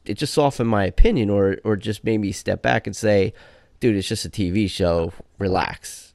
it just softened my opinion or or just made me step back and say, dude, it's just a TV show. Relax.